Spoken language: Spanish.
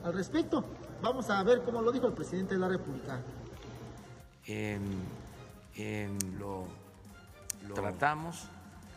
al respecto. Vamos a ver cómo lo dijo el presidente de la República. Em, lo tratamos